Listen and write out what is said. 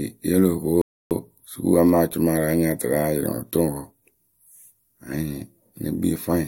yǝ we lo ko sukuuwǝ amaa acʊmaayǝ a yɩrɩ o toŋ ŋwɨ wǝǝ anyɩŋ nɨ kpii fwanyɩ